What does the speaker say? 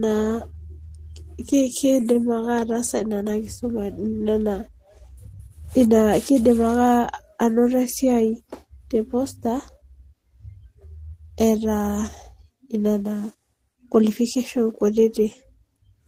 naa kidim ake ataasa Nena, Ina kidim ake anoto esiai te poster eeta nena qualification kutiti.